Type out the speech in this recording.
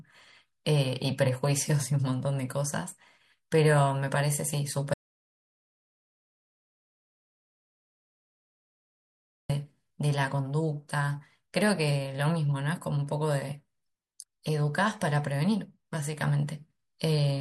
Eh, y prejuicios y un montón de cosas. Pero me parece, sí, súper, de, de la conducta. Creo que lo mismo, ¿no? Es como un poco de educadas para prevenir, básicamente. Eh,